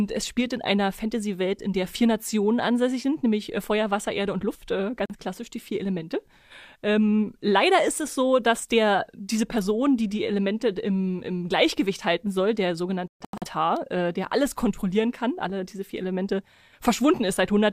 Und es spielt in einer Fantasy-Welt, in der vier Nationen ansässig sind, nämlich äh, Feuer, Wasser, Erde und Luft. Äh, ganz klassisch die vier Elemente. Ähm, leider ist es so, dass der, diese Person, die die Elemente im, im Gleichgewicht halten soll, der sogenannte Avatar, äh, der alles kontrollieren kann, alle diese vier Elemente, verschwunden ist seit 100